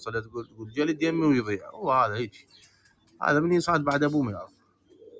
تقول تقول جلد يمي ويضيع هو هذا هيك هذا من يصعد بعد ابوه ما يعرف